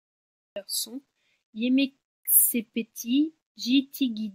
sont Yemeksepeti, Gittigidiyor